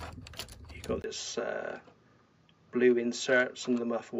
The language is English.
you've got this uh, blue insert, some of them are